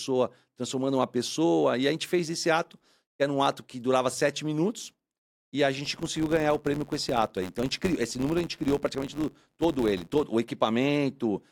pessoa transformando uma pessoa? E a gente fez esse ato, que era um ato que durava sete minutos, e a gente conseguiu ganhar o prêmio com esse ato. Aí. Então, a gente criou, esse número a gente criou praticamente do, todo ele, todo o equipamento,